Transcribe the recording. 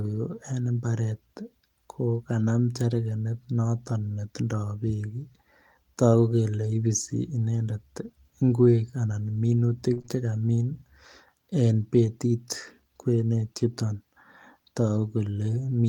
ireyu en mbaret ko kokanam cherkenit noton netindoi bek togu kele ibisi inendet ngwek anan minutik Che kamin en betit kwenet yuton togu kele